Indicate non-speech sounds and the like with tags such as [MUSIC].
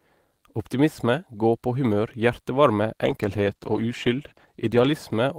Optimisme, gåpåhumør, hjertevarme , enkelhet og uskyld, [INHALES] idealisme